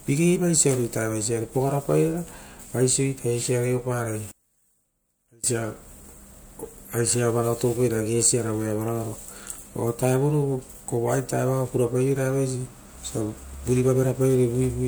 Vigei vaisiaro ita evaisi ari pogarapai rara vaisio ita aisia iava reopara aisia raia evana toupai vera gesira voia vararo, ovirova koroa ita evosi toupai veira osia, vuriva vera paivere vuivai